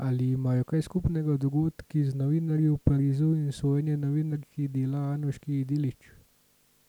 Ali imajo kaj skupnega dogodki z novinarji v Parizu in sojenje novinarki Dela Anuški Delić?